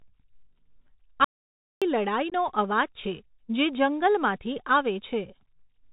લડાઈનો અવાજ છે, જે જંગલમાંથી આવે છે.